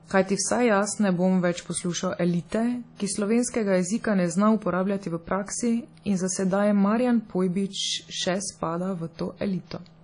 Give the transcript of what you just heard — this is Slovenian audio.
Kajti vsaj jaz ne bom več poslušal elite, ki slovenskega jezika ne zna uporabljati v praksi in za sedaj Marijan Pojbič še spada v to elito.